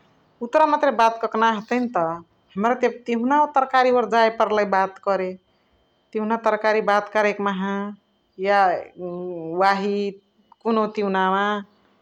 उतुरा मतरे बात क के नही हतएनत । हाम्राअ त एबे तिउनवा तरकारी ओरि जाइ पर्लइ बात करे । तिउनवा तरकारी का बात करइ कि माहा वाही कुनुहु तिउनवा